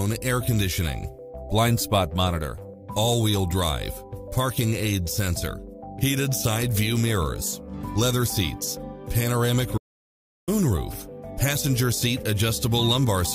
air conditioning, blind spot monitor, all-wheel drive, parking aid sensor, heated side view mirrors, leather seats, panoramic moonroof, passenger seat adjustable lumbar